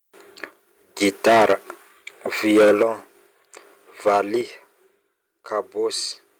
gitara, violon, valiha, kabosy,